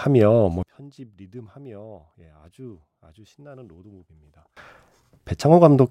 하며 뭐 편집 리듬 하며 예, 아주 아주 신나는 로드 무비입니다. 배창호 감독께서